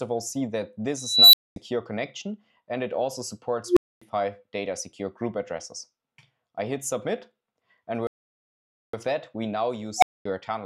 of all see that this secure connection and it also supports 55 data secure group addresses. I hit submit and with that we now use secure tunneling.